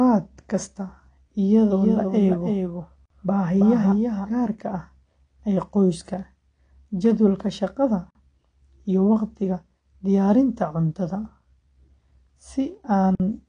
kasta iyadoo la eegayo baahiyaha gaarka ah ee qoyska, jadwalka shaqada, iyo waqtiga diyaarinta cuntada; si aan